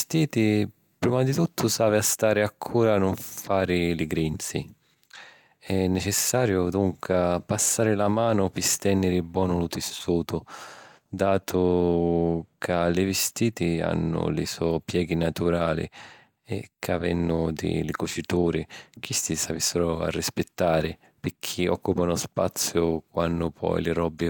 vistiti, prima di tuttu s’havi a stari accura a nun fari li grinzi. È necessariu, dunca, passari la manu pi stènniri bonu lu tissutu. Datu ca li vistiti hannu li so' pieghi naturali ca vennu di li cucituri, chisti s’avìssiru a rispittari, picchì òccupanu spaziu quannu poi li robbi